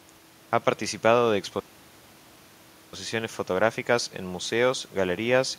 Ha participado de exposiciones fotográficas en Museos, Galerías